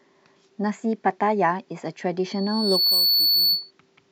Nasi Pattaya is a Traditional Local Cuisine